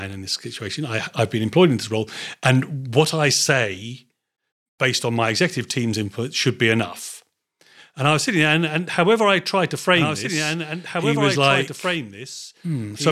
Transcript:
in this situation. I, have been employed in this role. And what I say, based on my executive team's input, should be enough. And I was sitting there, and, and however I tried to frame this, he was like, hmm. So